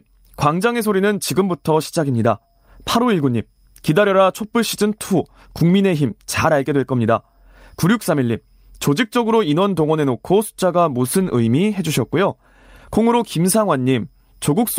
광장의 소리는 지금부터 시작입니다. 8519님, 기다려라 촛불 시즌2, 국민의힘 잘 알게 될 겁니다. 9631님, 조직적으로 인원 동원해놓고 숫자가 무슨 의미 해주셨고요. 콩으로 김상환님, 조국